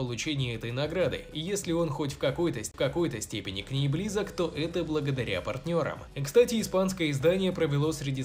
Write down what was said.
получении этой награды, и если он хоть в какой-то степени к ней близок, то это благодаря партнерам. Кстати, испанское издание провело среди